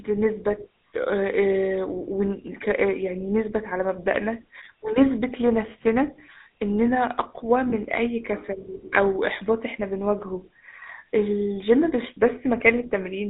نثبت آه، آه، ون- ك- آه، يعني نثبت على مبدأنا ونثبت لنفسنا إننا أقوى من أي كسل أو إحباط إحنا بنواجهه الجيم مش بس مكان للتمرين